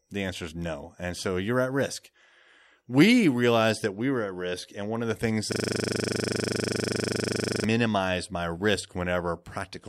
the answer is no. And so you're at risk. We realized that we were at risk. And one of the things minimize my risk whenever practical.